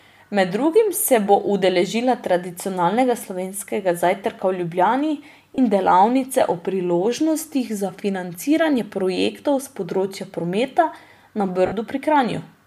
Med drugim se bo udeležila tradicionalnega slovenskega zajtrka v Ljubljani in delavnice o priložnostih za financiranje projektov s področja prometa na Brdu pri Kranju.